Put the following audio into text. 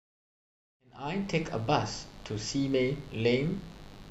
can I take a bus to Simei Lane